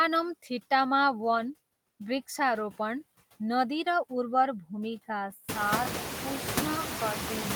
पठानमथिट्टामा वन, वृक्षारोपण, नदी र उर्वर भूमिका साथ उष्णकटिबन्धीय